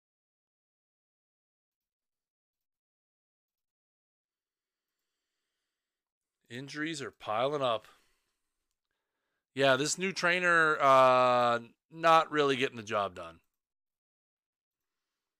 Injuries are piling up. Yeah, this new trainer uh, not really getting the job done.